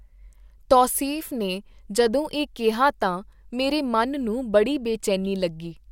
ਤੌਸੀਫ਼ ਨੇ ਜਦੋਂ ਇਹ ਕਿਹਾ ਤਾਂ ਮੇਰੇ ਮਨ ਨੂੰ ਬੜੀ ਬੇਚੈਨੀ ਲੱਗੀ.